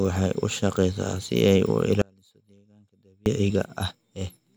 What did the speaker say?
waxay u shaqeysaa si ay u dabiiciga ah ee